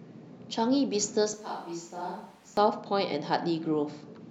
Changi Business Park Vista Southpoint and Hartley Grove